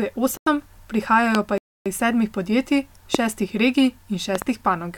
je osem, prihajajo pa iz sedmih podjetij, šestih regij in šestih panog.